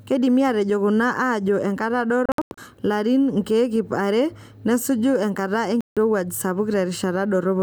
Keidimi aatejo kuna ajo enkata dorop[larin nkeek iip are]nesuju enkata enkirowuaj sapuk terishat dorop